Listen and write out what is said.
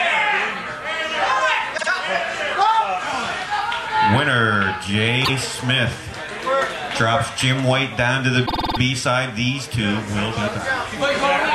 Winner, Jay Smith. Drops Jim White down to the B side. These two will be the